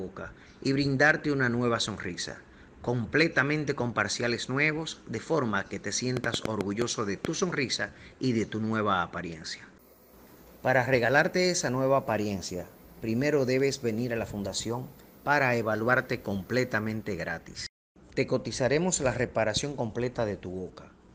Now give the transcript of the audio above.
boca y brindarte una nueva sonrisa, completamente con parciales nuevos, de forma que te sientas orgulloso de tu sonrisa y de tu nueva apariencia. Para regalarte esa nueva apariencia, primero debes venir a la Fundación para evaluarte completamente gratis. Te cotizaremos la reparación completa de tu boca,